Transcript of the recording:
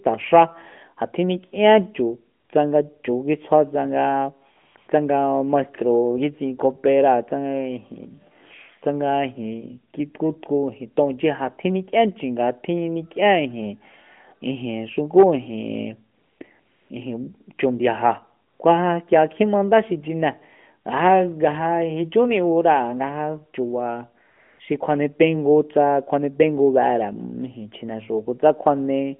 xta xa ja tjinik'ién chu tsanga chu kitsjua tsanga- tsanga maistro tsi'in coperáa tsanga ijin tsanga ijin kitkutku tonchi ja tjinik'ien chinga tjini'kien ijin- ijin xuku ijin- ijin chu ndiaja ku ja k'ia kjimanda xi chinée ja je nga ja jichúni ura'e nga ja chuba xi kjuane tengu tsa kjuane tengu be'ere chine xujun kutsa kjuane